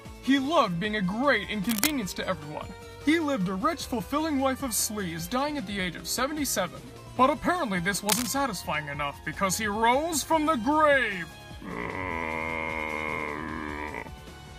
He loved being a great inconvenience to everyone. He lived a rich, fulfilling life of sleaze, dying at the age of 77. But apparently this wasn't satisfying enough because he rose from the grave!